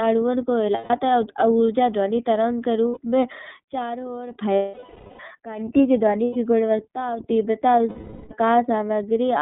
अद्वान को हिलात है। और ऊर्जा ध्वनि तरंग के रूप में चारो ओर फैलात घंटी की ध्वनि की गुणवत्ता और तीव्रता आकार, सामग्री